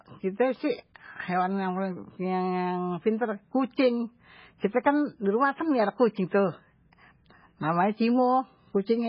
kite sih, hewan yang pintar, kucing. Kite kan di rumah kan punya kucing. Namanye cimo, kucingnye.